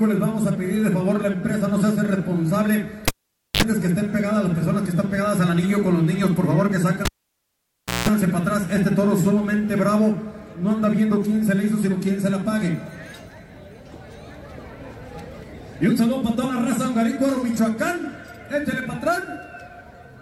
les vamos a pedir de favor la empresa no se hace responsable. gentes que estén pegadas, las personas que están pegadas al anillo con los niños, por favor que saquen háganse para atrás. Este toro solamente bravo, no anda viendo quién se le hizo, sino quién se la pague. Y un saludo para toda la raza Angaricuaro, Michoacán. Échale para atrás.